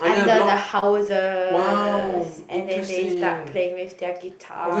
under the houses and then they start playing with their guitar